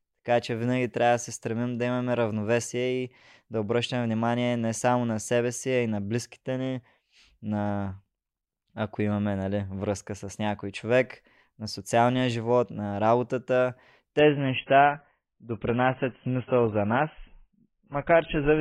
Така че винаги трябва да се стремим да имаме равновесие и да обръщаме внимание не само на себе си, а и на близките ни, на ако имаме нали, връзка с някой човек, на социалния живот, на работата, тези неща допринасят смисъл за нас, макар че